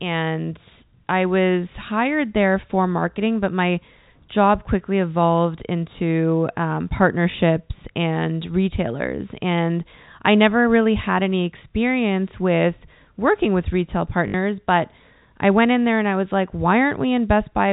and I was hired there for marketing, but my job quickly evolved into um, partnerships and retailers and I never really had any experience with working with retail partners, but I went in there and I was like, why aren't we in Best Buy?